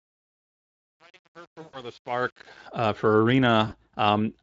writing her for of the Spark, uh, for Arena, um,